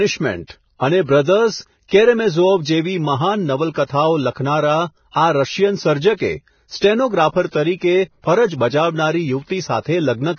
punishment, અને brothers Karamazov જેવી મહાન નવલકથાઓ લખનારા, આ રશિયન સર્જકે સ્ટેનોગ્રાફર તરીકે, ફરજ બજાવનારી યુવતી સાથે લગ્ન